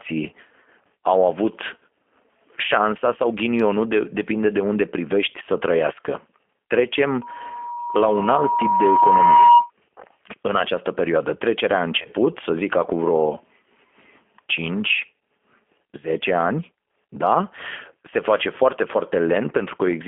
au avut șansa sau ghinionul, de, depinde de unde privești, să trăiască. Trecem la un alt tip de economie în această perioadă. Trecerea a început, să zic, acum vreo 5, 10 ani, da? Se face foarte, foarte lent pentru că